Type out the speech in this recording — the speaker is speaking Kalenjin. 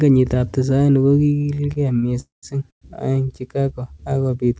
kenyit ab tisaini ko kikilgei missing eng Chigago ak kobit